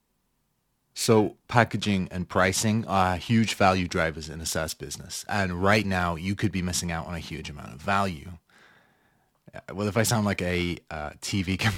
So, packaging and pricing are huge value drivers in a SaaS business. And right now, you could be missing out on a huge amount of value. Uh, well, if I sound like a uh, TV